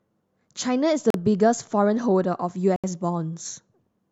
China is the biggest foreign holder of U S bonds